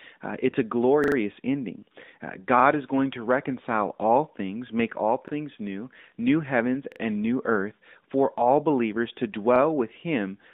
uh, it's a glorious ending. Uh, God is going to reconcile all things, make all things new, new heavens and new earth for all believers to dwell with Him